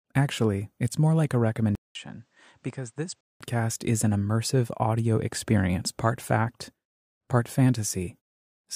Actually, it's more like a recommendation because this podcast is an immersive audio experience, part fact, part fantasy.